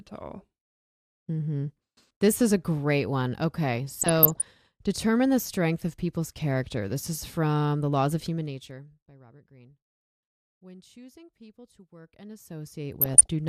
tell mm-hmm. this is a great one okay so determine the strength of people's character this is from the laws of human nature by robert greene when choosing people to work and associate with, do